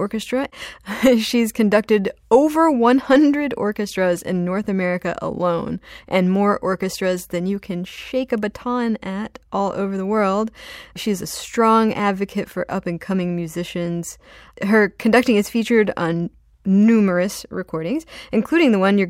Orchestra. She's conducted over 100 orchestras in North America alone, and more orchestras than you can shake a baton at all over the world. She's a strong advocate for up and coming musicians. Her conducting is featured on numerous recordings, including the one you're